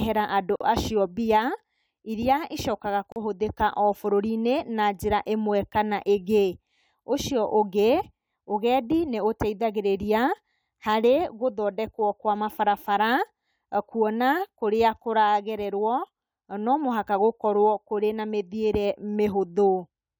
andũ acio mbia iria icokaga kũhũthĩka o bũrũri-inĩ na njĩra ĩmwe kana ĩngĩ. Ũcio ũngĩ, ũgendi nĩũteithagĩrĩria harĩ gũthondekwo kwa mabarabara kuona kũrĩa kũragererwo no mũhaka gũkorwo kũrĩ na mĩthiĩre mĩhũthũ.